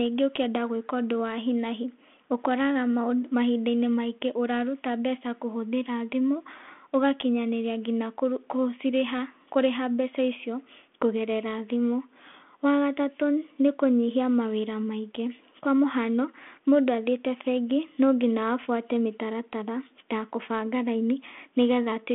rĩngĩ ũkĩenda gwĩka ũndũ wa hinahi ũkoraga mahinda-inĩ maingĩ ũraruta mbeca kũhũthĩra thimũ , ũgakinyanĩria nginya kũrĩha mbeca icio kũgerera thimũ, wa gatatũ nĩ kũnyihia mawĩra maingĩ , kwa mũhano mũndũ athiĩte bengi no nginya abuate mĩtaratara ta gũbanga raini , nĩgetha atwĩke